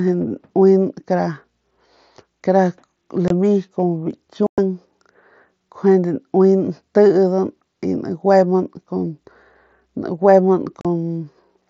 nauin kara kara lami kumo bikiuang njuende naui natidan y nagueman kun nagueman kun